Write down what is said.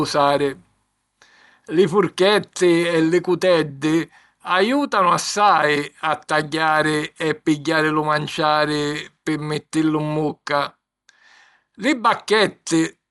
usari. Li furchetti e li cuteddi aiutanu assai a tagghiari e pigghiari lu manciari pi mittillu 'n vucca. Li bacchetti